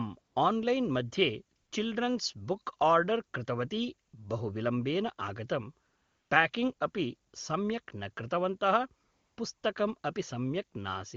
online मध्ये children's book order कृतवती बहु विलम्बेन आगतम् प्याकिङ्ग् अपि सम्यक् न कृतवन्तः पुस्तकम् अपि सम्यक् नासीत्